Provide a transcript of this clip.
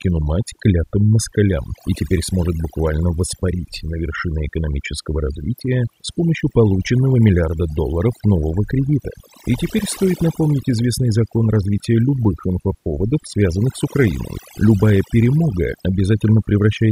мать клятым москалям и теперь сможет буквально воспарить на вершины экономического развития с помощью полученного миллиарда долларов нового кредита. И теперь стоит напомнить известный закон развития любых инфоповодов, связанных с Украиной. Любая перемога обязательно превращается